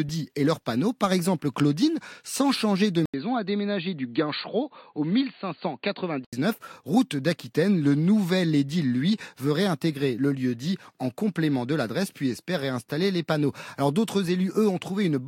lieux-dits et leurs panneaux. Par exemple, Claudine, sans changer de maison, a déménagé du Guinchereau au 1599, route d'Aquitaine. Le nouvel édile, lui, veut réintégrer le lieu-dit en complément de l'adresse, puis espère réinstaller les panneaux. Alors d'autres élus, eux, ont trouvé une